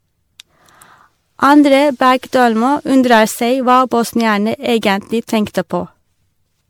André Bergdølmo undrer seg hva bosnierne egentlig tenkte på.